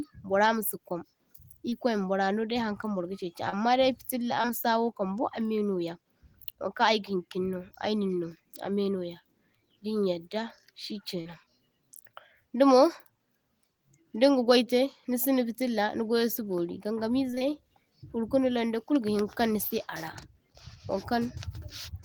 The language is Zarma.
burra masi kwam, Ir’kwai ma burra nodai haŋkaŋ burga chaichi, amma dai fitilla amsa wo kambo amai noya, waŋkaŋ ay gahin kinno aynin no, amai noya dinyarda shikainaŋ, dimo dinga gwaitai nisinda fitilla ni gwayo si bori gaŋga mizai furkunda lundayaŋ kulu gahinka kaŋ nisai ara waŋkaŋ.